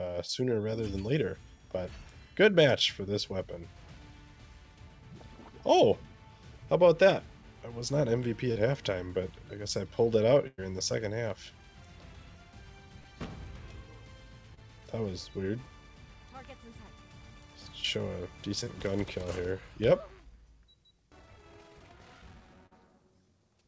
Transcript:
uh, sooner rather than later. But good match for this weapon. Oh, how about that? I was not MVP at halftime, but I guess I pulled it out here in the second half. That was weird. show a decent gun kill here. Yep.